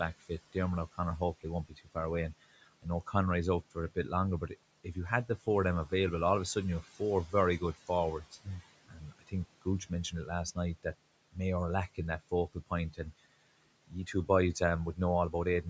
back fit, Diarmuid O'Connor hopefully won't be too far away. And I know is out for a bit longer, but if you had the four of them available, all of a sudden you have four very good forwards. Mm. And I think Gooch mentioned it last night that May are lacking that focal point and you two boys um, would know all about Aidan